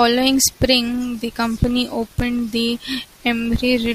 following spring, the company opened the Embry-Riddle